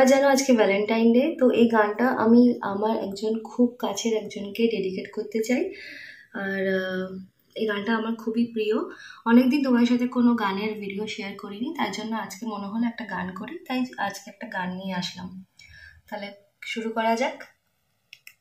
জানো আজকে Valentine day তো এই গানটা আমি আমার একজন খুব কাছের একজনকে ডেডিকেট করতে চাই আর এই গানটা আমার খুবই প্রিয় অনেকদিন তোমার সাথে কোনো গানের ভিডিও শেয়ার করিনি তার জন্য আজকে মনে হলো একটা গান করি তাই আজকে একটা গান নিয়ে আসলাম তাহলে শুরু করা যাক